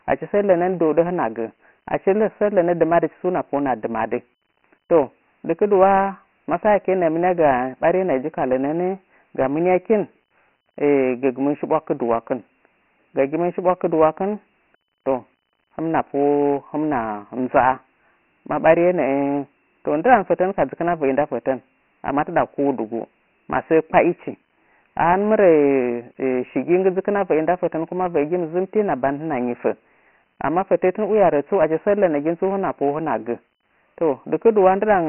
Achi sən dɨmadɨkɨn tsu hɨna dɨmadɨ. To dɨkɨduwa ma saekɨ'e nəə mɨniaga ɓariye nəə ji ka lənən ga mɨniukin, gəgɨmɨn shiɓwa kɨduwakɨn. Ga gimɨn shiɓwa kɨduwakɨn, to hɨmɨna pohə'ə hɨmɨna nza'a. Ma bəriye nə'ə. to ndɨɗangən fətə hɨn ka dzɨkɨn a və'i nda fətən amma taɗa ko dugu, masəə kpaichi. A hɨn mɨ rə shigi nggɨ dzɨkɨn a və'i ndafətən hɨna ban hɨna nyifə, ama fatetu achi tɨn uya rə tsu achi sən lənəgin tsu hɨna pohə'ə hɨna gə. To dɨkɨduwa ndɨɗangən